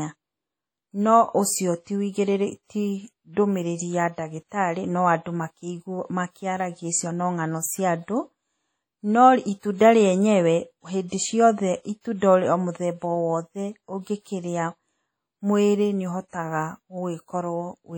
No ũcio ti ndũmĩrĩri ya dagĩtarĩ no andũ makĩaragia no ng'ano cia andũ, no itunda rĩenyewe hĩndĩ ciothe o itunda mũthemba o wothe ũngĩkĩrĩa, mwĩrĩ nĩ ũhotaga gũkorwo